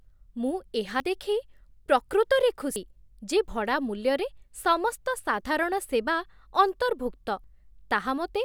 ମୁଁ ଏହା ଦେଖି ପ୍ରକୃତରେ ଖୁସି ଯେ ଭଡ଼ା ମୂଲ୍ୟରେ ସମସ୍ତ ସାଧାରଣ ସେବା ଅନ୍ତର୍ଭୁକ୍ତ ତାହା ମୋତେ